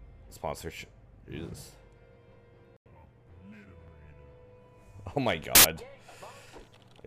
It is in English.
sponsorship. Jesus. Oh my god.